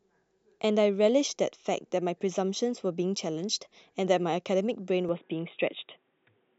and I relished that fact that my presumptions were being challenged and that my academic brain was being stretched